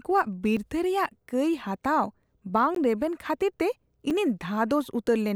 ᱩᱱᱠᱩᱣᱟᱜ ᱵᱤᱨᱛᱷᱟᱹ ᱨᱮᱭᱟᱜ ᱠᱟᱹᱭ ᱦᱟᱛᱟᱣ ᱵᱟᱝ ᱨᱮᱵᱮᱱ ᱠᱷᱟᱹᱛᱤᱨ ᱛᱮ ᱤᱧᱤᱧ ᱫᱷᱟᱫᱚᱥ ᱩᱛᱟᱹᱨ